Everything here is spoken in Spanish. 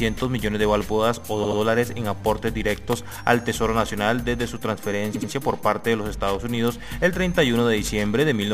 millones de balbodas o dólares en aportes directos al Tesoro Nacional desde su transferencia por parte de los Estados Unidos el 31 de diciembre de